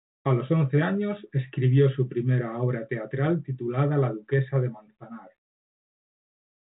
A los once años escribió su primera obra teatral titulada "La Duquesa de Manzanar".